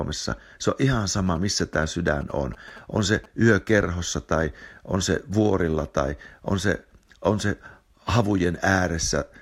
Suomessa, se on ihan sama, missä tämä sydän on. On se yökerhossa tai on se vuorilla tai on se, on se havujen ääressä